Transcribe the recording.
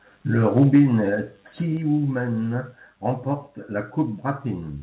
Le Roubine Tioumen remporte la Coupe Bratine.